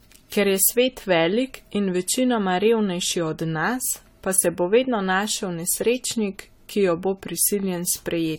Ker je svet velik in večinoma revnejši od nas, pa se bo vedno našel nesrečnik, ki jo bo prisiljen sprejeti.